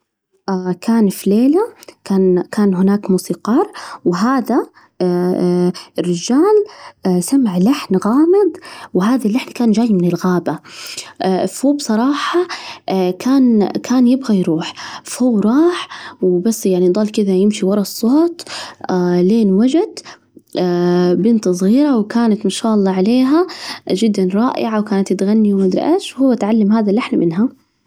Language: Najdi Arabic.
كان في ليلة كان كان هناك موسيقار، وهذا رجل سمع لحن غامض، و هذا اللحن كان جاي من الغابة، فهو بصراحة كان كان يبغى يروح، فهو راح وبس، يعني ظل كده يمشي ورا الصوت لين وجد بنت صغيرة، وكانت ما شاء الله عليها جدًا رائعة، وكانت تغني وما أدري إيش، هو تعلم هذا اللحن منها.